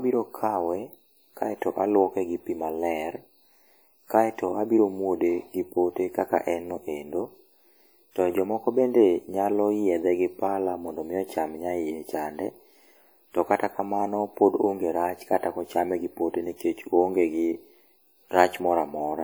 wabiro kawe aito aluoke gi pi ma ler aito abiro muode gi pote kaka en no endo. To jo moko be nyalo yiedhe gi pala mondo mi ocham nya iye chande. To kata kamano pod onge rach kata ko ochame gi pote nikech oonge gi rach moro amora